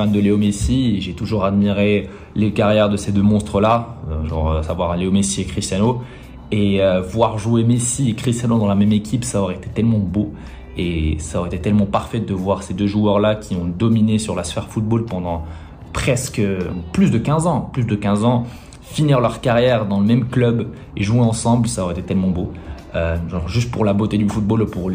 de Léo Messi j'ai toujours admiré les carrières de ces deux monstres-là, euh, genre savoir Léo Messi et Cristiano. Et euh, voir jouer Messi et Cristiano dans la même équipe, ça aurait été tellement beau. Et ça aurait été tellement parfait de voir ces deux joueurs-là qui ont dominé sur la sphère football pendant presque plus de 15 ans, plus de 15 ans, finir leur carrière dans le même club et jouer ensemble, ça aurait été tellement beau. Euh, juste pour la beauté du football, pour